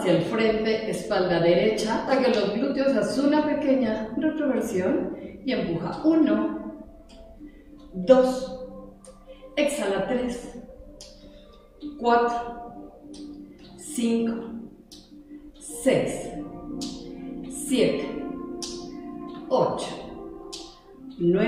el frente, espalda derecha, saques los glúteos, haz una pequeña retroversión y empuja. Uno, dos, exhala tres, cuatro, 5, 6, 7, 8,